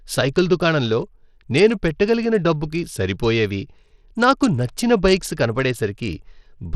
cycle దుకాణంలో నేను పెట్టగలిగిన డబ్బుకు సరిపోయేవి, నాకు నచ్చిన బైక్స్ కనబడేసరికి